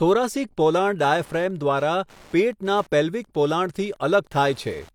Thoracic પોલાણ diaphragm દ્વારા પેટના પેલ્વિક પોલાણથી અલગ થાય છે.